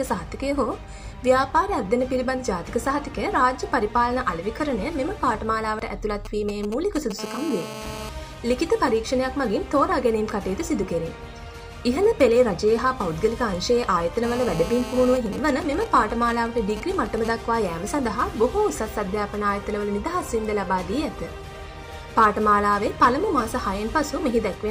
සහතිකය හෝ ව්‍යාපාර අධ්‍යන පිළිබඳ ජාතික සහතිකය රාජ්‍ය පරිපාලන අලවිකරණය මෙම පාඨමාලාවට ඇතුළත්වීමේ මූලික සුදුසුකම් වේ. ලිඛිත පරීක්ෂණයක් මගින් තෝරා ගැනීම් කටයුතු සිදු කෙරේ. ඉහළ පෙළේ රජයේ හා පෞද්ගලික අංශයේ ආයතනවල වැඩබින් පුහුණුව හිමිවන මෙම පාඨමාලාවට ඩිග්‍රී මට්ටම දක්වා යාම සඳහා බොහෝ උසස් අධ්‍යාපන ආයතනවල නිදහස්සින්ද ලබා දී ඇත. පාඨමාලාවේ පළමු මාස හයෙන් පසු මෙහි දැක්වෙන